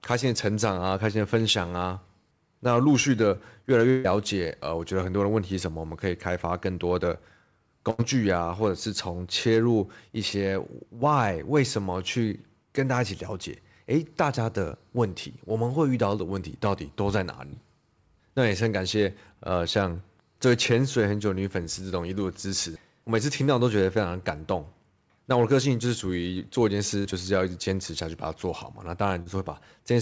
开心的成长啊，开心的分享啊。那陆续的越来越了解，呃，我觉得很多人问题是什么？我们可以开发更多的工具啊，或者是从切入一些 why 为什么去跟大家一起了解，诶，大家的问题，我们会遇到的问题到底都在哪里？那也很感谢，呃，像这位潜水很久女粉丝这种一路的支持，我每次听到都觉得非常的感动。那我的个性就是属于做一件事就是要一直坚持下去把它做好嘛，那当然就是会把这件